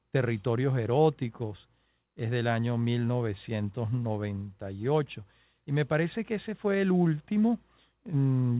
territorios eróticos es del año 1998. Y me parece que ese fue el último, mm,